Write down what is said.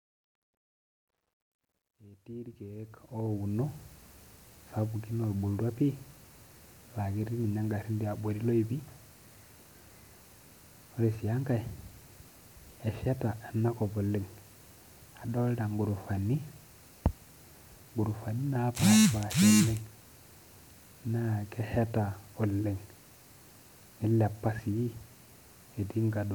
ajo etii irkeek ouno sapukin otubulutua pi laa ketii ninye ngarin tiabori loipi ,ore sii enkae esheta ena kop oleng ,adolita sii ngorofani naasheta oleng etii nkadoru